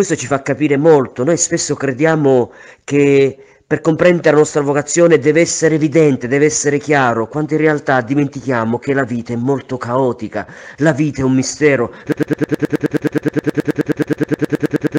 questo ci fa capire molto. Noi spesso crediamo che per comprendere la nostra vocazione deve essere evidente, deve essere chiaro, quando in realtà dimentichiamo che la vita è molto caotica, la vita è un mistero, la